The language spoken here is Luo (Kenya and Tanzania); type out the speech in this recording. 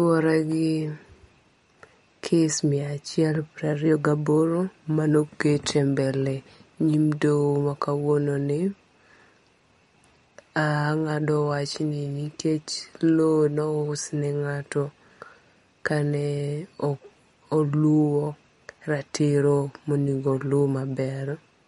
Kaluwore gi kes mia achiel piero ariyo gi aboro mane oket e mbele nyim doho ma kawuono ni, ang'ado wachni nikech low no us ne ng'ato kane ok oluwo ratiro monengo olu maber.